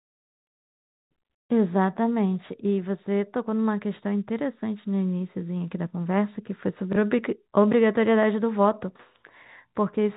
Exatamente. E você tocou numa questão interessante no iniciozinho aqui da conversa, que foi sobre a obri- obrigatoriedade do voto, porque isso